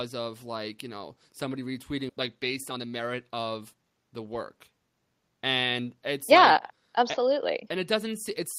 of like you know somebody retweeting like based on the merit of the work. And it's yeah, like, absolutely. And it doesn't. It